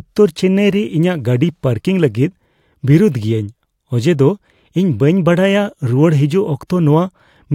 ᱩᱛᱛᱚᱨ ᱪᱮᱱᱱᱟᱭ ᱨᱮ ᱤᱧᱟᱹᱜ ᱜᱟᱹᱰᱤ ᱯᱟᱨᱠᱤᱝ ᱞᱟᱹᱜᱤᱫ ᱵᱤᱨᱩᱫ ᱜᱤᱭᱟᱹᱧ ᱚᱡᱮᱫᱚ ᱤᱧ ᱵᱟᱹᱧ ᱵᱟᱰᱟᱭᱟ ᱨᱩᱣᱟᱹᱲ ᱦᱤᱡᱩᱜ ᱚᱠᱛᱚ ᱱᱚᱶᱟ